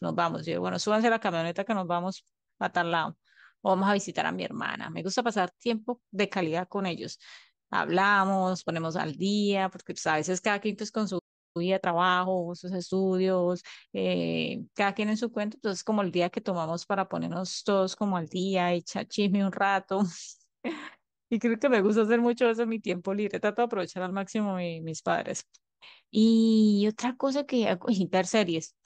Nos vamos. Yo, digo, bueno, súbanse a la camioneta que nos vamos a tal lado. O vamos a visitar a mi hermana. Me gusta pasar tiempo de calidad con ellos. Hablamos, ponemos al día, porque pues, a veces cada quien pues, con su vida, trabajo, sus estudios, eh, cada quien en su cuento. Entonces, como el día que tomamos para ponernos todos como al día, echar chisme un rato. Y creo que me gusta hacer mucho eso en mi tiempo libre. Trato de aprovechar al máximo mi- mis padres. Y otra cosa que hago, y ver series.